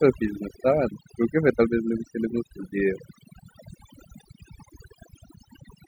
acuerdo que ellos no estaban. Creo que fue tal vez les- se les mostró el video.